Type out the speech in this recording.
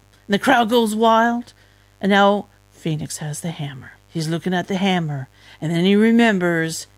And the crowd goes wild. And now Fenix has the hammer. He's looking at the hammer. And then he remembers